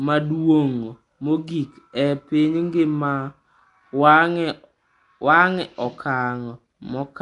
maduong' mogik e piny ngima wang' e okang'